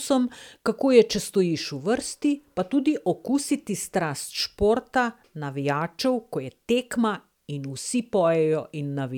kako je, če stojiš v vrsti, pa tudi okusiti strast športa, navijačev, ko je tekma in vsi pojejo in